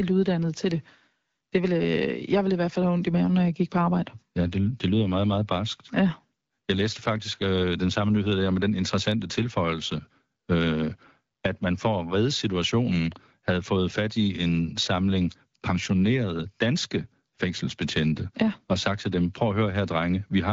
helt uddannet til det. det ville, øh, jeg ville i hvert fald have ondt i maven, når jeg gik på arbejde. Ja, det, det lyder meget, meget barskt. Ja. Jeg læste faktisk øh, den samme nyhed der med den interessante tilføjelse, øh, at man for at redde situationen havde fået fat i en samling pensionerede danske fængselsbetjente ja. og sagt til dem, prøv at høre her, drenge, vi har